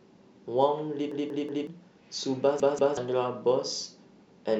Wong Lip Chin Subhas Chandra Bose and